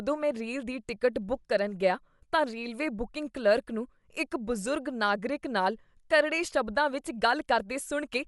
ਜਦੋਂ ਮੈਂ ਰੇਲ ਦੀ ਟਿਕਟ ਬੁੱਕ ਕਰਨ ਗਿਆ ਤਾਂ ਰੇਲਵੇ ਬੁਕਿੰਗ ਕਲਰਕ ਨੂੰ ਇੱਕ ਬਜ਼ੁਰਗ ਨਾਗਰਿਕ ਨਾਲ ਕਰੜੇ ਸ਼ਬਦਾਂ ਵਿੱਚ ਗੱਲ ਕਰਦੇ ਸੁਣ ਕੇ